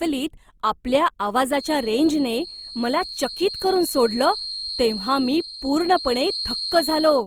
मैफलीत आपल्या आवाजाच्या रेंजने मला चकित करून सोडलं तेव्हा मी पूर्णपणे थक्क झालो.